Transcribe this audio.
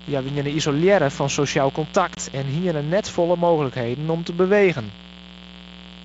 Hja wiene isolearre fan sosjaal kontakt en hiene net folle mooglikheden om te bewegen.